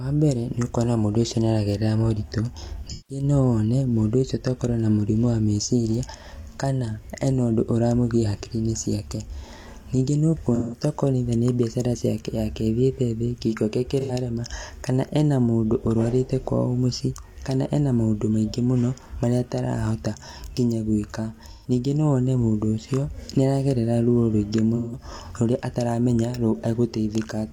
Wa mbere, nĩ ũkuona mũndũ ũcio nĩaragerera moritũ, nowone mũndũ ũcio tokorwo ena mũrimũ wa meciria, kana, ena ũndũ ũramũgia hakiri-inĩ ciake. Ningĩ nĩũkuona tokorwo either nĩ biacara yake ĩthiĩte thĩ kĩhiko gĩake kĩrarema kana ena mũndũ ũrwarĩte kwao mũciĩ kana ena maũndũ maingĩ mũno marĩa atarahota nginya gwĩka. Nyingĩ no wone mũndũ ũcio, nĩaragerera ruo rũingĩ rũrĩa ataramenya egũteithĩka